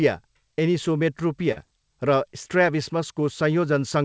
anisometropia र स्ट्र्याबिस्मसको संयोजनसँग